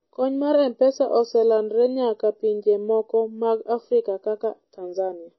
kony mar mpesa oselandre nyaka pinje moko mag africa kaka tanzania